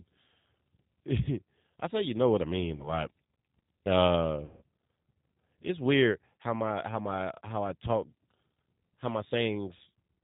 I say you know what I mean lot. Uh, it's weird how my how my how I talk, how my sayings